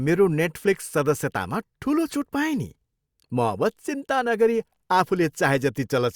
मेरो नेटफ्लिक्स सदस्यतामा ठुलो छुट पाएँ नि। म अब चिन्ता नगरी आफूले चाहेजति